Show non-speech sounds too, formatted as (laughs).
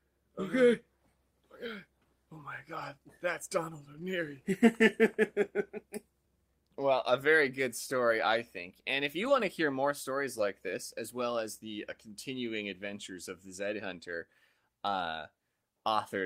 okay, okay. Oh my god, that's Donald O'Neary. (laughs) well, a very good story, I think. And if you want to hear more stories like this, as well as the uh, continuing adventures of the Zed Hunter, uh, authored